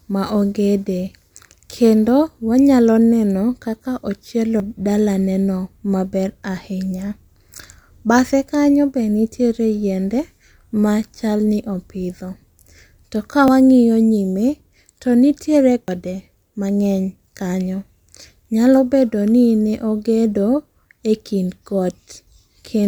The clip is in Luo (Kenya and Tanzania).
maogede, kendo wanyalo neno kaka ochielo dala neno maber ahinya. Badhe kanyo be nitiere yiende machalni opitho. To kawang'iyo nyime to nitiere gode mang'eny kanyo, nyalo bedoni niogedo e kind got, kendo